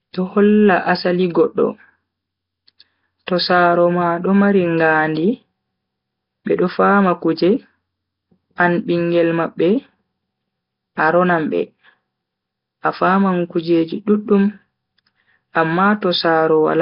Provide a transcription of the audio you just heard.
do holla asali goddo. to saaro ma do mari ngaandi bedo fama kuje an bingel mabbe a ronan be a faman kujeji duddum amma to saaro wala